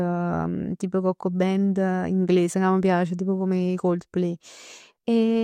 Cocc, tipo cocc band inglese cà m' piace, tipo come 'e Coldplay e